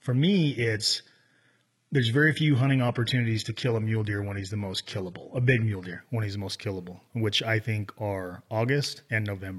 For me, it's there's very few hunting opportunities to kill a mule deer when he's the most killable, a big mule deer when he's the most killable, which I think are August and November